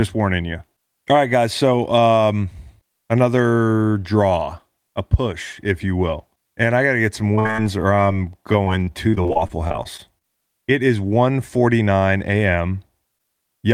Just warning you. All right, guys. So um, another draw, a push, if you will. And I got to get some wins or I'm going to the Waffle House. It is 1:49 a.m.